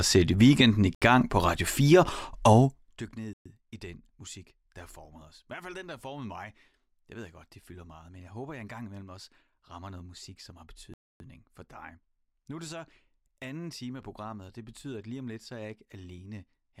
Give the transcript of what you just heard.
at sætte weekenden i gang på Radio 4 og dykke ned i den musik, der har formet os. I hvert fald den, der har formet mig. Det ved jeg godt, det fylder meget, men jeg håber, jeg engang imellem også rammer noget musik, som har betydning for dig. Nu er det så anden time af programmet, og det betyder, at lige om lidt, så er jeg ikke alene